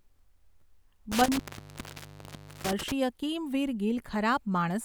વર્ષીય કિમવીર ગિલ ખરાબ માણસ